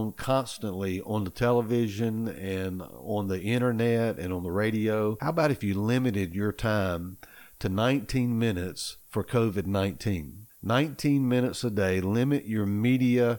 constantly on the television and on the internet and on the radio. How about if you limited your time to 19 minutes for COVID-19? 19 minutes a day. Limit your media